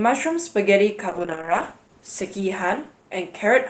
Mushroom Spaghetti Carbonara Sekihan and Carrot